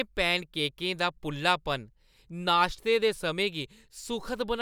पैनकेकें दा पुल्लापन नाश्ते दे समें गी सुखद